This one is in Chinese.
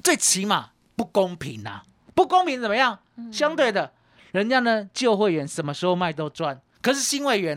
最起码不公平呐，不公平怎么样？相对的，人家呢旧会员什么时候卖都赚，可是新会员